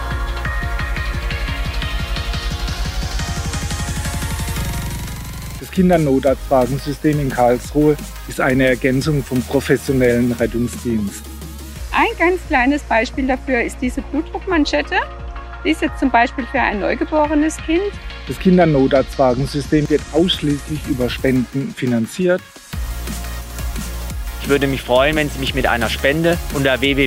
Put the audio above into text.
Das Kindernotarztwagensystem in Karlsruhe ist eine Ergänzung vom professionellen Rettungsdienst. Ein ganz kleines Beispiel dafür ist diese Blutdruckmanschette. Die ist jetzt zum Beispiel für ein neugeborenes Kind. Das Kindernotarztwagensystem wird ausschließlich über Spenden finanziert würde mich freuen, wenn Sie mich mit einer Spende unter